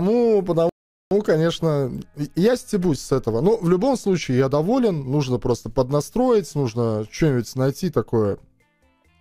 Потому, потому, конечно, я стебусь с этого. Но в любом случае я доволен. Нужно просто поднастроить, нужно что-нибудь найти такое